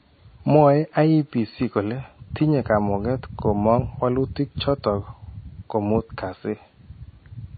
Mwoe IEBC kole tinye kamung'et komong' walutik chotok komuut kasi.